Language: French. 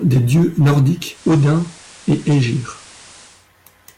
des dieux nordiques Odin et Ægir.